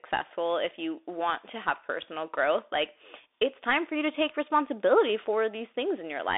successful if you want to have personal growth like it's time for you to take responsibility for these things in your